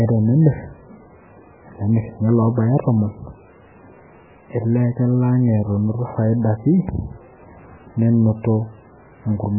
tenemir, enemir inye lobaya tomon, elee kelo ang enoto faida pi, nenoto enkurma